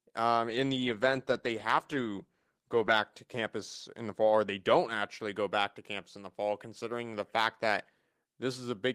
um, in the event that they have to go back to campus in the fall, or they don't actually go back to campus in the fall, considering the fact that this is a big